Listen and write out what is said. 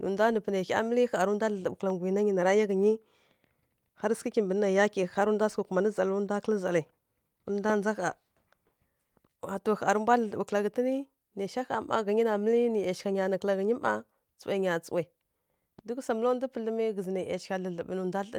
ra nda dlǝdlǝɓǝ kǝla gunanyǝ nara ˈyaa hyǝ hya ra nda dlǝlǝɓǝ tǝ nda nja hya tǝ nda sǝghǝ kǝl zadlyi wa to hya tǝ dlǝdlǝbǝ kǝl ghǝtǝn nǝ yaughǝnyǝ nǝ kǝl ma tsu wa nya tsuwǝ duk swa mǝl nda pǝdlǝmǝ ghǝzǝ nǝ yaugha nǝ tǝ